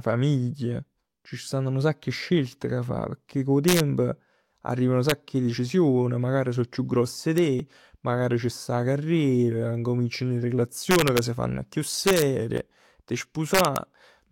famiglia, c' stann nu sacc 'e scelt da fa. Pecchè cu 'o tiemp arrivano nu sacc 'e decision magari chiù gross 'e te, magari c' sta 'a carriera, accummenciano 'e relazioni ca s' fann chiù serie. T' spusà,